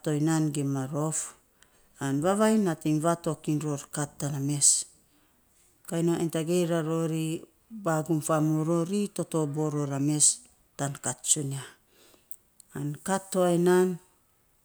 toyan gima rof, an vavainy nating vatok iny ror kat tana mes. Kainon ainy tagei rarori gum famo ror. Ri totoboo ror a mes, tan kat tsunia. An kat toya nan,